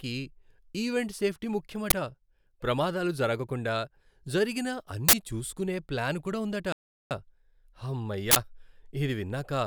Event safety ముఖ్యమట, ప్రమాదాలు జరగకుండా, జరిగినా అన్నీ చూసుకునే ప్లాన్ కూడా ఉందట. హమ్మయ్య! ఇది విన్నాక